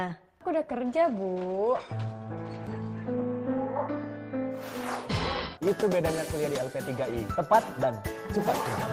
Aku udah kerja, Bu. Itu bedanya kuliah di LP3I. Tepat dan cepat.